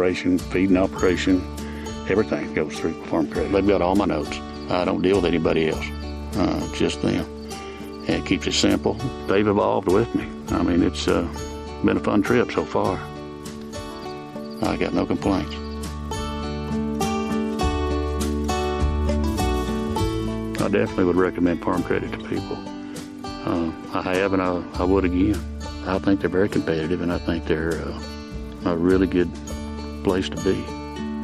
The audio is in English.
operation, feeding operation, everything goes through Farm Credit. They've got all my notes. I don't deal with anybody else, uh, just them. And it keeps it simple. They've evolved with me. I mean, it's uh, been a fun trip so far. I got no complaints. I definitely would recommend Farm Credit to people. Uh, I have and I, I would again. I think they're very competitive and I think they're uh, a really good place to be.